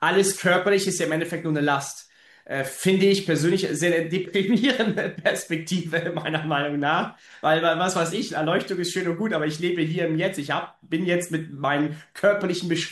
alles Körperliche ist ja im Endeffekt nur eine Last. Äh, finde ich persönlich sehr eine deprimierende Perspektive, meiner Meinung nach. Weil, weil, was weiß ich, Erleuchtung ist schön und gut, aber ich lebe hier im Jetzt. Ich hab, bin jetzt mit meinen körperlichen